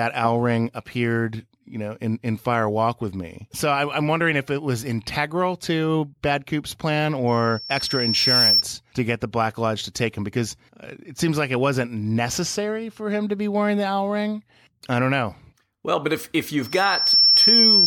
that owl ring appeared, you know, in, in Fire Walk with Me. So I, am wondering if it was integral to Bad Coop's plan or extra insurance to get the Black Lodge to take him because uh, it seems like it wasn't necessary for him to be wearing the owl ring. I don't know. Well, but if, if you've got two